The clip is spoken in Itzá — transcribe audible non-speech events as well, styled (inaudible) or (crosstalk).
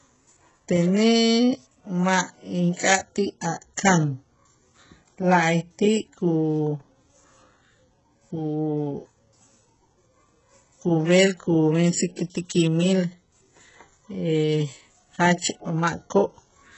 Tenej ma' ink'atij a' kan la'ayti' ku- ku- kub'el kub'ensik ti kimil (hesitation) jach makoo'